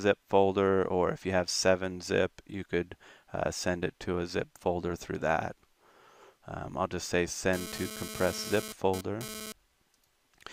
zip folder, or if you have 7-zip, you could uh, send it to a zip folder through that. Um, I'll just say send to compressed zip folder